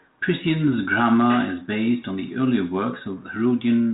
Priscian's grammar is based on the earlier works of Herodian